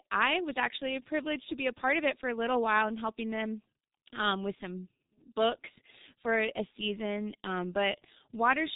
I was actually privileged to be a part of it for a little while and helping them um, with some books for a season. Um, but Watershed's